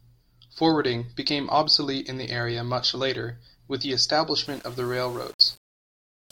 Forwarding became obsolete in the area much later, with the establishment of the railroads.